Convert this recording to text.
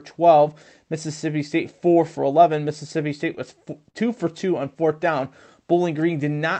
12. Mississippi State 4 for 11. Mississippi State was 2 for 2 on fourth down. Bowling Green did not